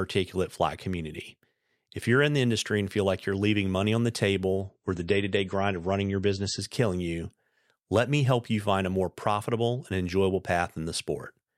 articulate fly community. If you're in the industry and feel like you're leaving money on the table or the day to day grind of running your business is killing you, let me help you find a more profitable and enjoyable path in the sport.